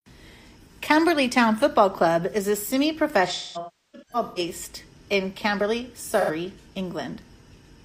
Camberley Town Football Club is a semi-professional football based in Camberley, Surrey, England.